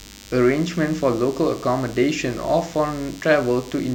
arrangements for local accommodation or for travel to